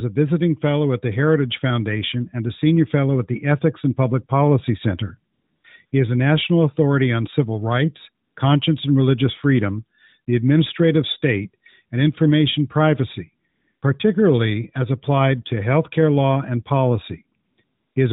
a visiting fellow at the Heritage Foundation and a senior fellow at the Ethics and Public Policy Center. He is a national authority on civil rights, conscience and religious freedom, the administrative state, and information privacy, particularly as applied to healthcare law and policy. He is